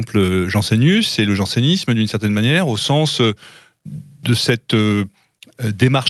exemple Jansénus et le jansénisme d'une certaine manière, au sens de cette démarche